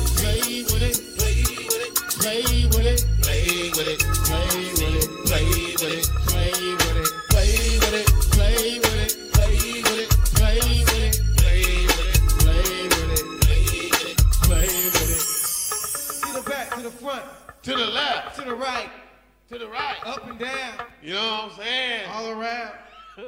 play with it, play with it, play with it, play with it, play with it, play with it, play with it, play with it, play with it, play with it, play with it, play with it, To the back, to the front, to the left, to the right, to the right, up and down. You know what I'm saying? All around.